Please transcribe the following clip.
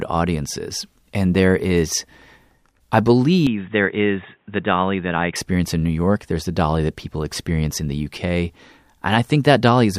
audiences, and there is. I believe there is the dolly that I experience in New York. There's the dolly that people experience in the UK. And I think that dolly is